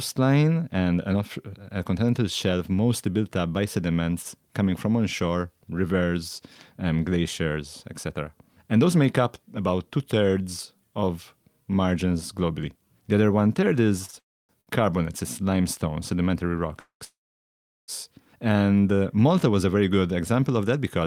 coastline and an off- a continental shelf mostly built up by sediments coming from onshore, rivers, um, glaciers, etc. And those make up about two thirds of margins globally. The other one third is carbonates, it's limestone, sedimentary rocks. And uh, Malta was a very good example of that because